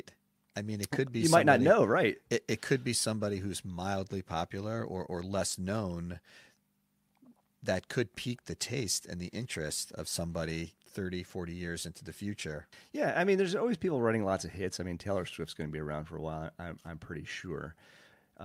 I mean, it could be you somebody, might not know, right? It, it could be somebody who's mildly popular or or less known that could pique the taste and the interest of somebody 30, 40 years into the future. Yeah, I mean, there's always people writing lots of hits. I mean, Taylor Swift's going to be around for a while, I'm, I'm pretty sure.